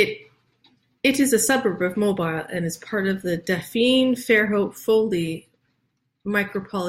It is a suburb of Mobile and is part of the Daphne-Fairhope-Foley micropolitan